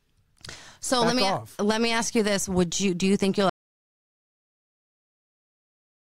So Back let me off. let me ask you this: Would you do you think you'll it's